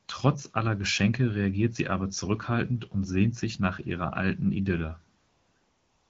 Trotz aller Geschenke reagiert sie aber zurückhaltend und sehnt sich nach ihrer alten Idylle.